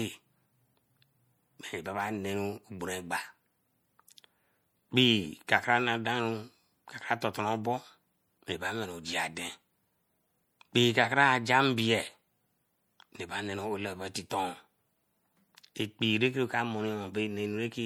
kpee baba neru boren egba, kpee kra kra na danru, kakara totoero obo, eba loro ojie aden. kpee kakara jah mbie leba lern ani ra titon ekpee ra ke ka mo bey anu rake